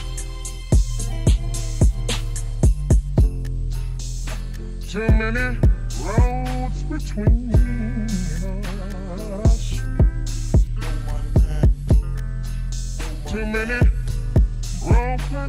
too many roads between us. Too many broken